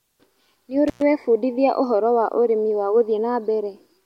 Nĩũrĩ webundithia ũhoro wa ũrĩmi wa gũthiĩ na mbere.